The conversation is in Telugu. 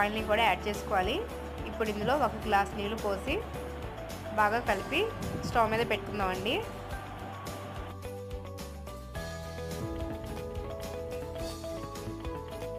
ఆయిల్ని కూడా యాడ్ చేసుకోవాలి ఇప్పుడు ఇందులో ఒక గ్లాస్ నీళ్ళు పోసి బాగా కలిపి స్టవ్ మీద పెట్టుకుందామండి